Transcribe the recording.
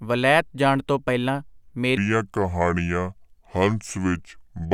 ਵਲੈਤ ਜਾਣ ਤੋਂ ਪਹਿਲਾਂ ਮੇਰੀਆਂ ਕਹਾਣੀਆਂ ਹੰਸ ਵਿਚ